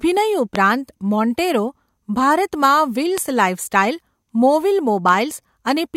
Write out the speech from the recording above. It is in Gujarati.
અભિનય ઉપરાંત, મોન્ટેરો ભારતમાં વિલ્સ લાઈફસ્ટાઈલ, મોવિલ મોબાઈલ્સ અને